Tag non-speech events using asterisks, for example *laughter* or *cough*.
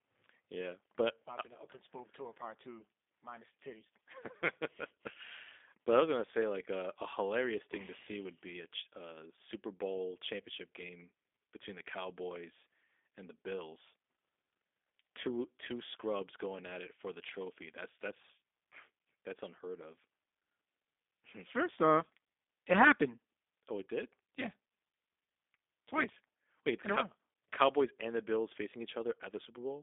Yeah, but watching the Up in Smoke tour part two minus the titties. *laughs* but I was gonna say like a, uh, a hilarious thing to see would be a, a, uh, Super Bowl championship game between the Cowboys and the Bills. Two two scrubs going at it for the trophy. That's that's *laughs* that's unheard of. *laughs* First off, it happened. Oh, it did. Yeah, twice. Wait, wait cow- Cowboys and the Bills facing each other at the Super Bowl.